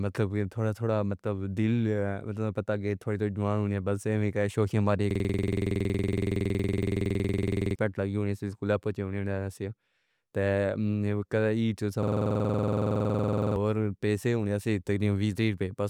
مطلب تھوڑا تھوڑا مطلب دل مطلب پتا گے تھوڑی تو جوان ہونی ہے بس ایویں شوقیں ماری پیٹ لگی ہونی اسکول پہنچی ہونی ہونی تے سی ہمیں کدا اِھ سا اور پیسے ہونی ہونی ہیں بس پہنچنے ہونی ہونی ہے، بس اور پیسوں میں ہوسی تقریبا وی ترے روپے بس